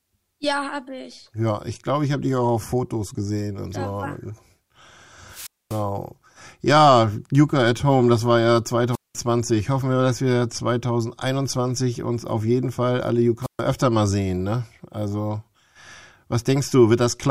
Ja, habe ich. Ja, ich glaube, ich habe dich auch auf Fotos gesehen und ja. so. Genau. Ja, Yuka at Home, das war ja 2020. Hoffen wir, dass wir 2021 uns auf jeden Fall alle Yukaner öfter mal sehen. Ne? Also was denkst du, wird das